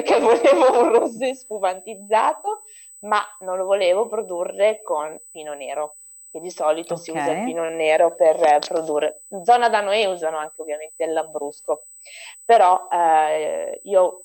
perché volevo un rosé spumantizzato, ma non lo volevo produrre con pino nero, che di solito okay. si usa il pino nero per eh, produrre. In zona da noi usano anche ovviamente il lambrusco, però eh, io